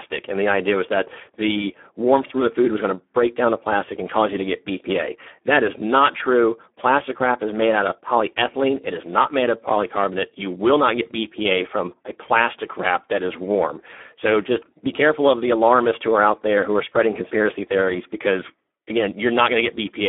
And the idea was that the warmth from the food was going to break down the plastic and cause you to get BPA. That is not true. Plastic wrap is made out of polyethylene, it is not made of polycarbonate. You will not get BPA from a plastic wrap that is warm. So just be careful of the alarmists who are out there who are spreading conspiracy theories because, again, you're not going to get BPA